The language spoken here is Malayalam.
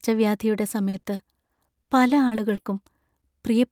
പകർച്ചവ്യാധിയുടെ സമയത്ത്പല ആളുകൾക്കും